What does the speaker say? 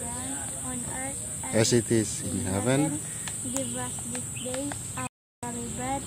done on earth as, as it is in heaven. heaven. Give us this day our daily bread